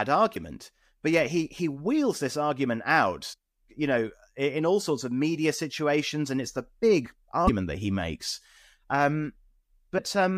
argument. But yet he, he wheels this argument out you know, in all sorts of media situations, and it's the big argument that he makes. Um, but um,